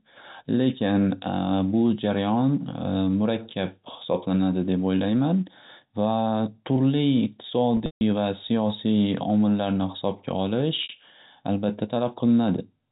lekin bu jarayon murakkab hisoblanadi deb o'ylayman va turli iqtisodiy va siyosiy omillarni hisobga olish albatta ta'lab qilinadi.